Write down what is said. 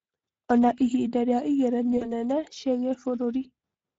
Ona ihinda rĩa igeranio nene cia gĩbũrũri.